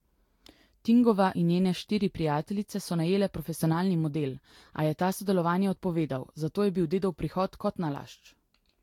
Tingova in njene štiri prijateljice so najele profesionalni model, a je ta sodelovanje odpovedal, zato je bil dedov prihod kot nalašč.